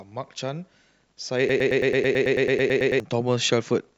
Mark Chan Syed and Thomas Shelford